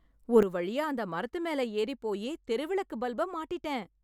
ஒருவழியா அந்த மரத்து மேல ஏறி போயி தெருவிளக்கு பல்பை மாட்டிட்டேன்